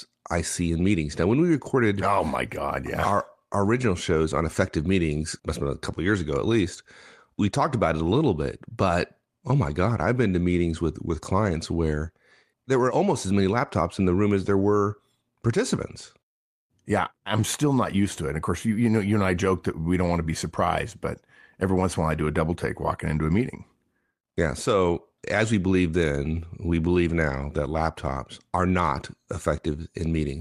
I see in meetings. Now, when we recorded, oh my god, yeah, our, our original shows on effective meetings must have been a couple years ago at least. We talked about it a little bit, but oh my god, I've been to meetings with with clients where there were almost as many laptops in the room as there were participants. Yeah, I'm still not used to it. And of course, you you know, you and I joke that we don't want to be surprised, but every once in a while, I do a double take walking into a meeting. Yeah, so as we believe, then, we believe now that laptops are not effective in meetings.